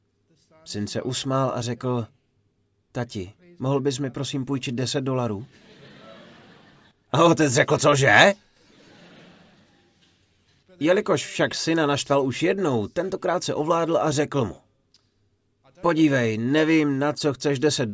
Syn se usmál a řekl, tati, mohl bys mi prosím půjčit 10 dolarů? A otec řekl, cože? Jelikož však syna naštval už jednou, tentokrát se ovládl a řekl mu. Podívej, nevím, na co chceš 10